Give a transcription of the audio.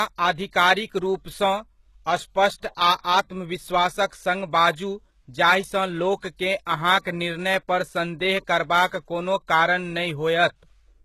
आधिकारिक रूपसँ, स्पष्ट आ आत्मविश्वासक सङ्ग बाजू जाहिसँ लोककेँ अहाँक निर्णय पर संदेह करबाक कोनो कारण नहि होयत।